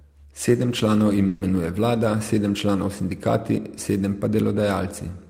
Sedem članov imenuje vlada, sedem članov sindikati, sedem pa delodajalci.